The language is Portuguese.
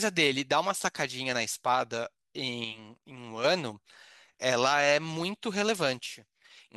dele dar uma sacadinha na espada em, em um ano, ela é muito relevante.